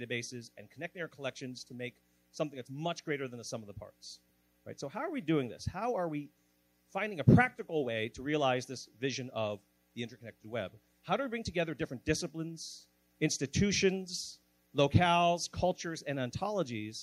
databases and connecting our collections to make something that's much greater than the sum of the parts, right? So how are we doing this? How are we finding a practical way to realize this vision of the interconnected web? How do we bring together different disciplines, institutions, locales, cultures, and ontologies